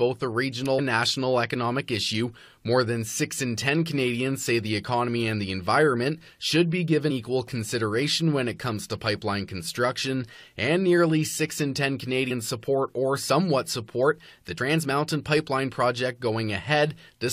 both a regional and national economic issue. More than six in ten Canadians say the economy and the environment should be given equal consideration when it comes to pipeline construction. And nearly six in ten Canadians support or somewhat support the Trans Mountain Pipeline project going ahead,